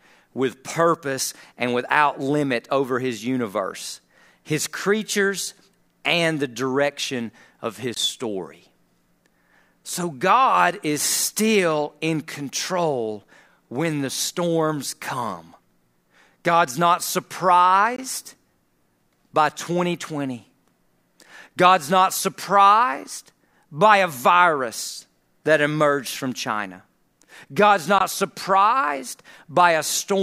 with purpose, and without limit over His universe, His creatures, and the direction of His story. So God is still in control when the storms come. God's not surprised by 2020. God's not surprised by a virus that emerged from China. God's not surprised by a storm